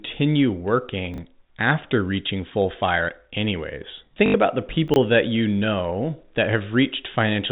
continue working after reaching full fire, anyways. Think about the people that you know that have reached financial